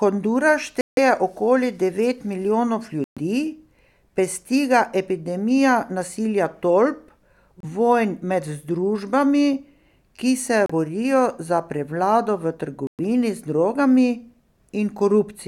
Honduras šteje okoli devet milijonov ljudi, pesti ga epidemija nasilja tolp, vojn med združbami, ki se borijo za prevlado v trgovini z drogami in korupcija.